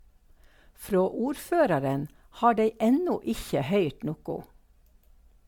Frå ordføraren har dei enno ikkje høyrt noko.